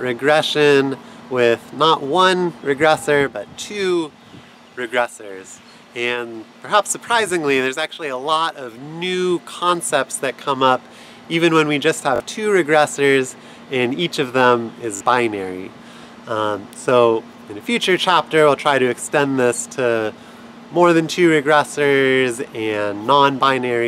regression with not one regressor but two regressors. And perhaps surprisingly there's actually a lot of new concepts that come up even when we just have two regressors and each of them is binary. Um, so in a future chapter we'll try to extend this to more than two regressors and non-binary